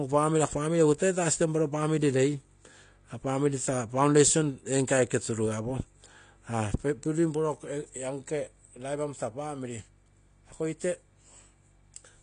famili egu toi taa stanpla famili rei. ako famili taa paun reisam enke aike turuge apo. Life amo taa famili ako ite